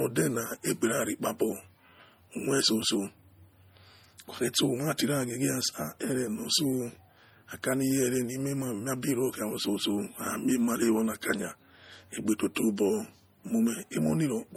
there na egbera-ikpabo moisoso ukhakhesowa uratiya gigie ha erena otso akanya niye erena imoimamiobirokio soso amiemare wonakanya egbetotobomume emoni rokpo